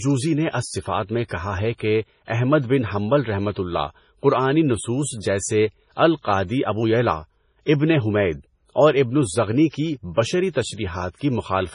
الجوزی نے الصفات میں کہا ہے کہ احمد بن حنبلؒ قرآنی نصوص جیسے القادی ابو یعلٰی، ابنِ حُمَید اور ابن الزغنی کی بشری تشریحات کی مخالفت